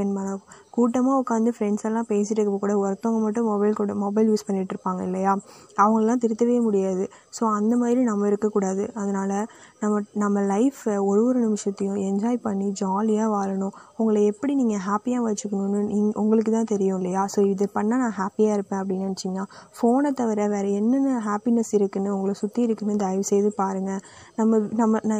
spend பண்ண கூட்டமாக உட்காந்து ஃப்ரெண்ட்ஸ் எல்லாம் பேசிகிட்டு இருக்க கூட ஒருத்தவங்க மட்டும் மொபைல் கூட மொபைல் யூஸ் பண்ணிகிட்டு இருப்பாங்க இல்லையா அவங்களெலாம் திருத்தவே முடியாது ஸோ அந்த மாதிரி நம்ம இருக்கக்கூடாது அதனால் நம்ம நம்ம லைஃப்பை ஒரு ஒரு நிமிஷத்தையும் என்ஜாய் பண்ணி ஜாலியாக வாழணும் உங்களை எப்படி நீங்கள் ஹாப்பியாக வச்சுக்கணும்னு உங்களுக்கு தான் தெரியும் வேணும் இல்லையா ஸோ இது பண்ணால் நான் ஹாப்பியாக இருப்பேன் அப்படின்னு நினச்சிங்கன்னா ஃபோனை தவிர வேறு என்னென்ன ஹாப்பினஸ் இருக்குதுன்னு உங்களை சுற்றி இருக்குதுன்னு செய்து பாருங்கள் நம்ம நம்ம நான்